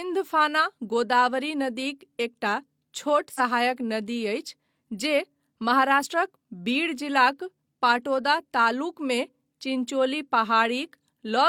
सिन्धफाना गोदावरी नदीक एकटा छोट सहायक नदी अछि जे महाराष्ट्रक बीड जिलाक पाटोदा तालुकमे चिञ्चोली पहाड़ीक